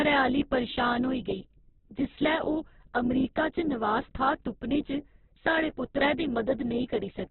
घरैआह्‌ली परेशान होई गेई जिसलै ओह् अमरीका च नवास थाह्र तुप्पने च साढ़े पुत्तरै दी मदद नेईं करी सकी।